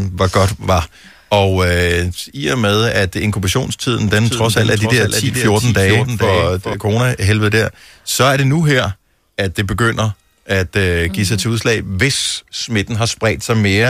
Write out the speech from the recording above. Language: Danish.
hvad godt var. Og øh, i og med, at inkubationstiden, den trods alt er de der 10-14 dage for øh, corona-helvede der, så er det nu her, at det begynder at øh, give sig til udslag, hvis smitten har spredt sig mere,